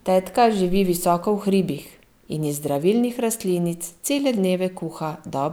Tetka živi visoko v hribih in iz zdravilnih rastlinic cele dneve kuha dobre